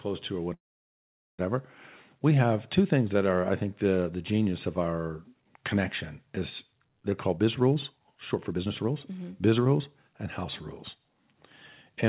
close to or whatever. We have two things that are, I think, the, the genius of our connection is they're called biz rules, short for business rules, mm-hmm. biz rules, and house rules. And